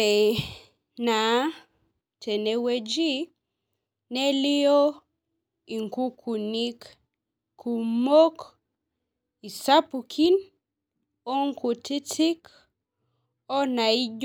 naa teneweji nelio inkukunik kumok isapukin oo nkutitik oo naijo